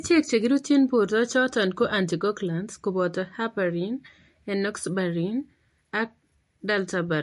Kerichek che kirutyin borto choton ko anticoagulants koboto heparin, enoxaparin ak dalterparin